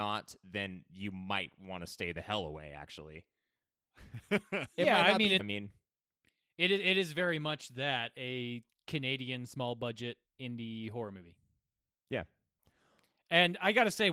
not, then you might want to stay the hell away, actually. it yeah, I mean, mean, it is it is very much that a Canadian small budget indie horror movie. Yeah. And I got to say